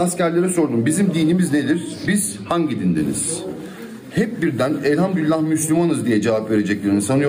askerlere sordum. Bizim dinimiz nedir? Biz hangi dindeniz? Hep birden elhamdülillah Müslümanız diye cevap vereceklerini